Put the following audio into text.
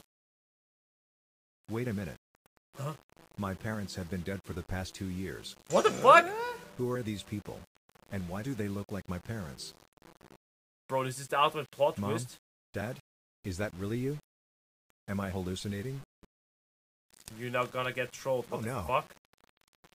Wait a minute. Huh? My parents have been dead for the past two years. What the fuck? Who are these people? And why do they look like my parents? Bro, this is the ultimate plot Mom? twist. Dad? Is that really you? Am I hallucinating? You're not gonna get trolled. What oh, the no. fuck?